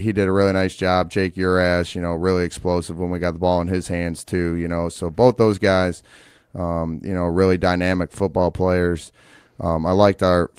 he did a really nice job. Jake Uras, you know, really explosive when we got the ball in his hands, too, you know. So both those guys, um, you know, really dynamic football players. Um, I liked our